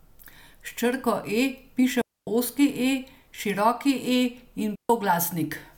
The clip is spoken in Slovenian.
S črko e pišemo ozki e, široki e in polglasnik.